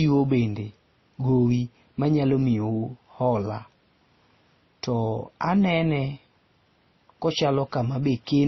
chiwo bende gowi manyalo miyou hola to anene kochalo kama be keno